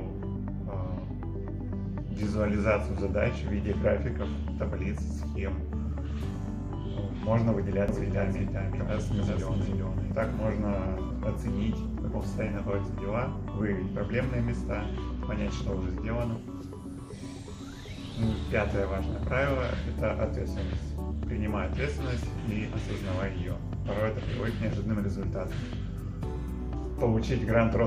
а, визуализацию задач в виде графиков, таблиц, схем. Можно выделять цветами красный, зеленый. Так можно оценить, в каком состоянии находятся дела, выявить проблемные места, понять, что уже сделано. Ну, пятое важное правило – это ответственность. Принимай ответственность и осознавай ее. Порой это приводит к неожиданным результатам получить грант рост